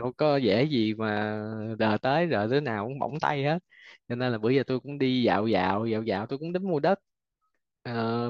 có dễ gì mà đờ tới rồi đứa nào cũng bỏng tay hết cho nên là bữa giờ tôi cũng đi dạo dạo dạo dạo tôi cũng đến mua đất Ờ,